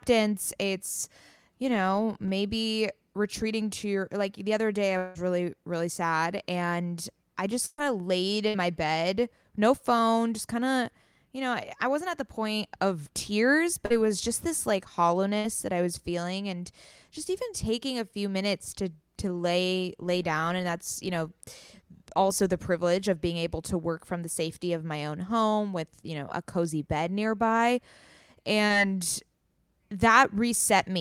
acceptance. It's, you know, maybe retreating to your, like the other day, I really, really sad. And I just kind of laid in my bed, no phone, just kind of you know, I, I wasn't at the point of tears, but it was just this like hollowness that I was feeling and just even taking a few minutes to to lay lay down and that's, you know, also the privilege of being able to work from the safety of my own home with, you know, a cozy bed nearby. And that reset